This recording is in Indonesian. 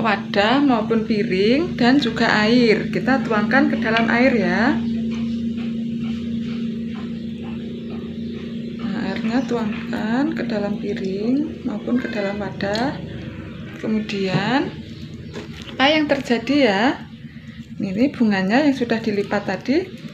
wadah maupun piring dan juga air kita tuangkan ke dalam air ya nah, airnya tuangkan ke dalam piring maupun ke dalam wadah kemudian apa yang terjadi ya ini bunganya yang sudah dilipat tadi